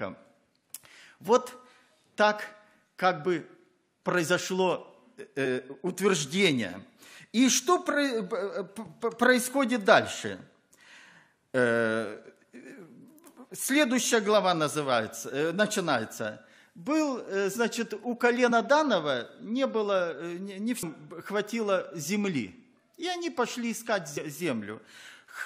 Вот так как бы произошло э, э утверждение. И что про, э, происходит дальше? Э, следующая глава называется, э, начинается был, э, значит, у колена Данова не было, э, не всем хватило земли. И они пошли искать землю,